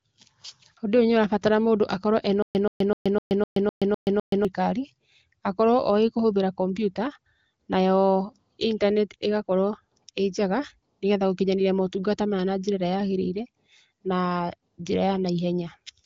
Ũndũ ũyũ nĩ ũrabatara mũndũ akorwo ena thirikari, akorwo oĩ kũhũthĩra kompyuta, nayo intaneti ĩgakorwo ĩ njega, nĩ getha gũkinyanĩria motungata maya na njĩra ĩrĩa yagĩrĩire, na njĩra ya naihenya.